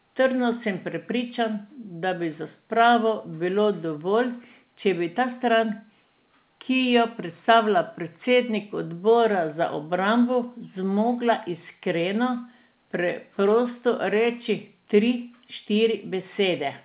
Trdno sem prepričan, da bi za spravo bilo dovolj, če bi ta stran, ki jo predstavlja predsednik odbora za obrambo, zmogla iskreno, preprosto reči tri, štiri besede.